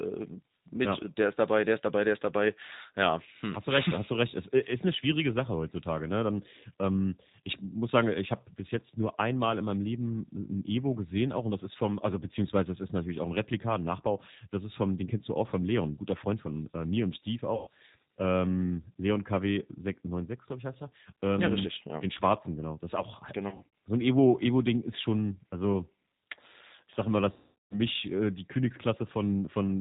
äh, mit, ja. der ist dabei, der ist dabei, der ist dabei. Ja. Hm. Hast du recht, hast du recht. Es äh, ist eine schwierige Sache heutzutage. Ne? Dann, ähm, ich muss sagen, ich habe bis jetzt nur einmal in meinem Leben ein Evo gesehen, auch und das ist vom, also beziehungsweise es ist natürlich auch ein Replika, ein Nachbau. Das ist vom, den kennst du auch vom Leon, ein guter Freund von äh, mir und Steve auch. Ähm, Leon KW 96, glaube ich, heißt er. Ähm, ja, richtig. Ja. Den schwarzen, genau. Das ist auch halt. Genau. So ein Evo-Ding Evo ist schon, also ich sag mal, das mich äh, die Königsklasse von, von,